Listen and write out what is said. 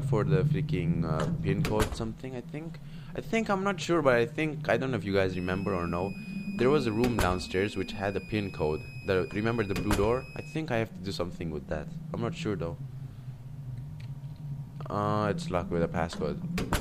for the freaking uh, pin code something, I think? I think, I'm not sure, but I think, I don't know if you guys remember or no. There was a room downstairs which had a pin code. The, remember the blue door? I think I have to do something with that. I'm not sure though. Uh, it's locked with a passcode.